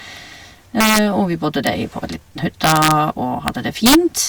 Og vi bodde der i på en liten hytta og hadde det fint.